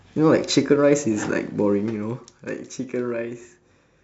you know like chicken rice is like boring you know like chicken rice